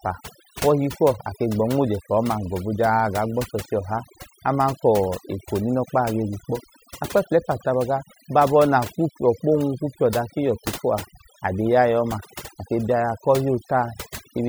ẹpa, a ke leyi kwu ọhi kuwọ nma oje ẹpa ọma jaa gọbu gaa gba ọchọọchi ọha. Aman ka ọọ, eko nẹ inọkpa a ge gwu kpọ. A kpo ẹplẹpa tu abọ ga. Abaabọ nẹ ọkpa oonwu kwu piya ihọtu kuwọ a, a yọọ ga. Ohigbu ẹgọma, a bi aya ku ọhi oota